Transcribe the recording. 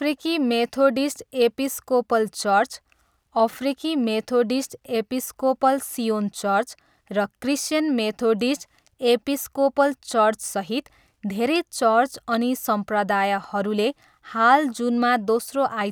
अफ्रिकी Methodist Episcopal church, अफ्रिकी Methodist Episcopal Zion church र क्रिस्चियन मेथोडिस्ट एपिस्कोपल चर्चसहित धेरै चर्च अनि सम्प्रदायहरूले हाल जुनमा दोस्रो